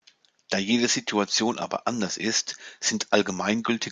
Da jede Situation aber anders ist, sind allgemeingültige